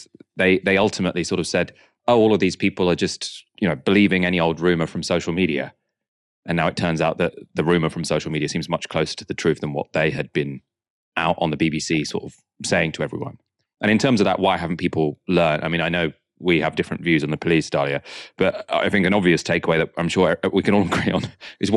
they they ultimately sort of said, oh, all of these people are just you know believing any old rumor from social media. And now it turns out that the rumor from social media seems much closer to the truth than what they had been out on the BBC sort of saying to everyone. And in terms of that, why haven't people learned? I mean, I know we have different views on the police, Dalia, but I think an obvious takeaway that I'm sure we can all agree on is